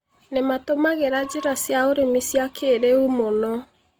Nĩma tũmagĩra njĩra cĩa ũrĩmi cia kirĩu mũno